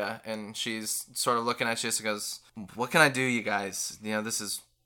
And she's sort of looking at you and goes, What can I do, you guys? You know, this is